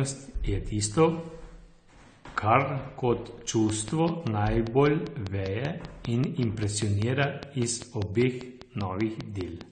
je tisto, kar kot čustvo najbolj veje in impresionira iz obeh novih del.